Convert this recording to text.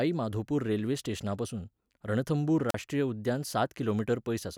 Madhopur railway स्टेशनापसून रणथंबूर राश्ट्रीय उद्यान सात किलो मीटर पयस आसा.